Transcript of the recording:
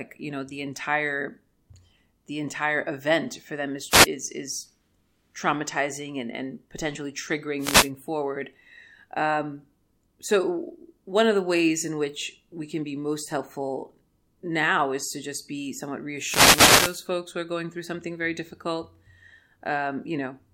like you know the entire the entire event for them is is is traumatizing and and potentially triggering moving forward. Um, so one of the ways in which we can be most helpful now is to just be somewhat reassuring to those folks who are going through something very difficult um, you know,